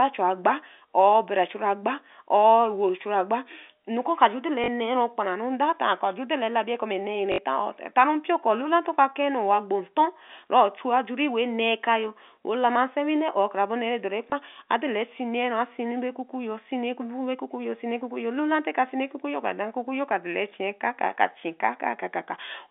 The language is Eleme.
achu agbaá or obẹrẹ achura agbá or ewo achu agbã enu kọọ ka jụ dala be nẽẽ rii okpuraru dat ai akoju dala be labiye kọ enẹẹ riru etãã ata ru mpio kọ tọ ka kẽ enura ọwa gbo ntọ re a'o echuwẹ ajuịii nẹẹ okaya we lama sẹwine bara onẹ re doru ekpar kõ adala aseni rii asani ebe kuku yó aseni ekuku yo ajula te eka seni ekuku yo oku dã ekuku yo ka dala echiye ká ká kakaka